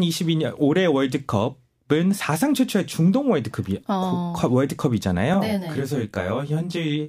2022년 올해 월드컵 은 사상 최초의 중동 월드컵이 어. 월드컵이잖아요. 네네. 그래서일까요? 현재